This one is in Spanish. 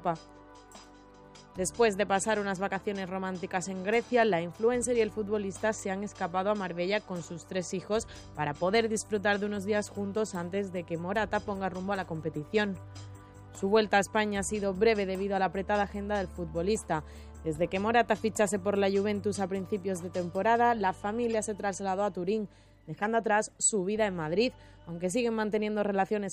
Después de pasar unas vacaciones románticas en Grecia, la influencer y el futbolista se han escapado a Marbella con sus tres hijos para poder disfrutar de unos días juntos antes de que Morata ponga rumbo a la competición. Su vuelta a España ha sido breve debido a la apretada agenda del futbolista. Desde que Morata fichase por la Juventus a principios de temporada, la familia se trasladó a Turín, dejando atrás su vida en Madrid, aunque siguen manteniendo relaciones